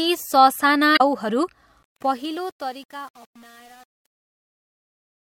ससाना घाउहरू पहिलो तरिका अपनाएर छिट्टै निको हुन्छन्।